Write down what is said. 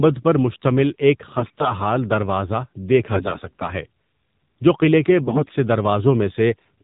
پر مشتمل ایک خستہ حال دروازہ دیکھا جا سکتا ہے، جو قلعہ کے بہت سے دروازوں میں سے